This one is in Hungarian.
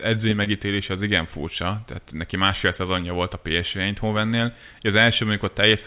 edzői megítélése az igen furcsa, tehát neki másfél szezonja volt a PSV Eindhovennél, az első, amikor teljes